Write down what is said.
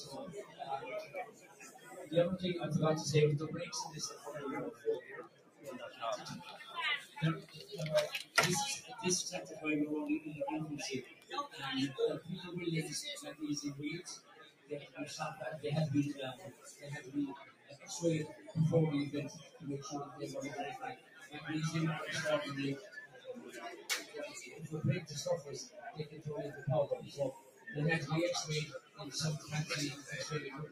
So, um, the other thing I forgot to say with the racing is that from the full here. This is, this is at the time we're only in their infancy. And the people were ladies like these in wheels. They had to be back, they had to be, uh, they had to be uh, x-rayed before the event to make sure that they were very back. Magnesium, extraordinary, um, for great surface, they can throw in the powder. So they had to be x-rayed in some fancy x-ray